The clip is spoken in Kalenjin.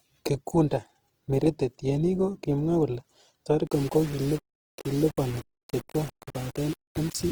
Gikunda Miriti, tienik ko kimwa kole safaricom ko kikolipan chechwak kobaten